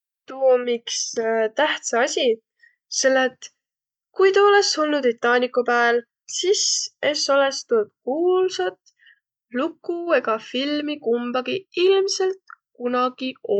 Tuu om iks tähtsä asi, selle et kui tuu olõs olnu Ttanicu pääl, sis es olõs tuud kuulsat luku egaq filmi kumbagiq ilmselt kunagiq